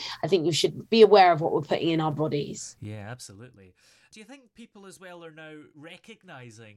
I think we should be aware of what we're putting in our bodies. Yeah, absolutely. Do you think people as well are now recognizing